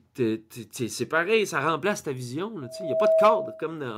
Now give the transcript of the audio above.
c'est pareil, ça remplace ta vision. Il n'y a pas de cadre comme